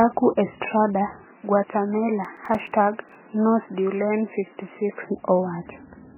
Baku Estrada - Guatemala #NosDuelen56 owacho